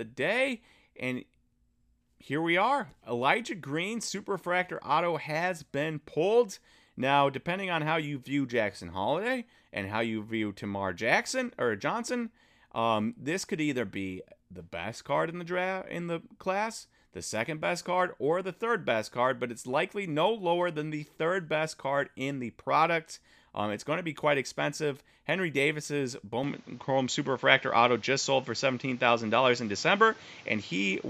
the day. And here we are. Elijah Green, Superfractor Auto has been pulled. Now, depending on how you view Jackson Holliday and how you view Termarr Jackson or Johnson, um, this could either be the best card in the draft in the class, the second best card, or the third best card, but it's likely no lower than the third best card in the product. Um, it's going to be quite expensive. Henry Davis's Bowman Chrome Superfractor Auto just sold for $17,000 in December, and he